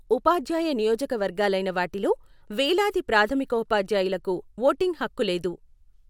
ఉపాధ్యాయ నియోజక వర్గాలైనా వాటిలో వేలాది ప్రాథమికోపాధ్యాయులకు ఓటింగు హక్కులేదు.